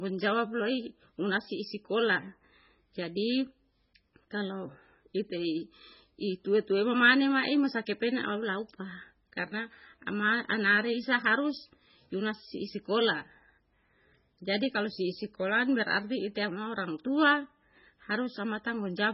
jawab lo'i unasi isikolah jadi kalau itei ituwe tuwe me mane mai masa kepen na ao laupa, karna ama anareisa harus yuna si isikolah, jadi kalu si isikolan berarti ite ama orang tua, harus ama tanggung jawab